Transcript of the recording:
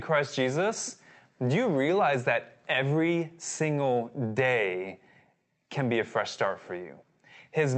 Christ Jesus, do you realize that every single day can be a fresh start for you. His